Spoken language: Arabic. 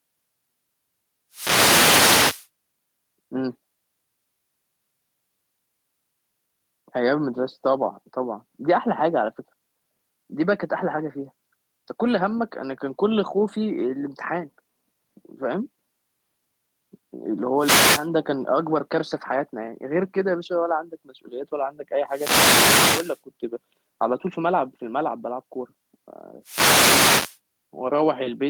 امم ايام المدرسه طبعا طبعا دي احلى حاجه على فكره دي بقى كانت احلى حاجه فيها انت كل همك انا كان كل خوفي الامتحان فاهم اللي هو الامتحان ده كان اكبر كارثه في حياتنا يعني غير كده يا باشا ولا عندك مسؤوليات ولا عندك اي حاجه انت زي ما بقول لك كنت ب- على طول في ملعب في الملعب بلعب كوره واروح البيت